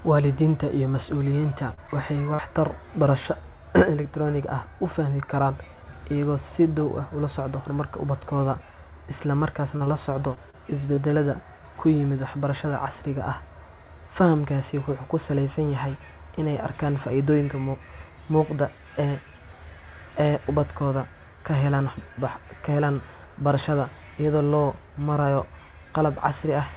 Waalidiinta iyo mas’uuliyiinta waxay waxtarka barashada elektaroonigga ah u fahmi karaan iyagoo si dhow ula socda horumarka ubadkooda, isla markaana la socda isbeddelada ku yimid waxbarashada casriga ah. Fahamkaasi wuxuu ku salaysan yahay in ay arkaan faa’iidooyinka muuqda ee ubadkooda ka helaan barashada iyadoo loo marayo qalab casri ah